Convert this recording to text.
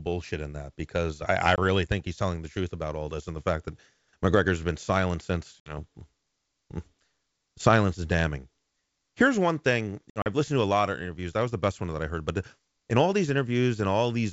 bullshit in that because I, I really think he's telling the truth about all this and the fact that McGregor's been silent since know, silence is damning. Here's one thing, you know, I've listened to a lot of interviews. That was the best one that I heard, but. The, in all these interviews and all these